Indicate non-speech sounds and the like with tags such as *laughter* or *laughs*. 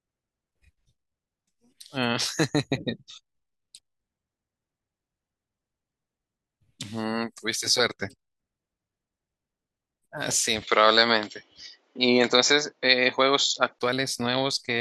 Ah, *laughs* ujú, tuviste suerte. Ah, sí, probablemente. Y entonces, eh, juegos actuales nuevos que,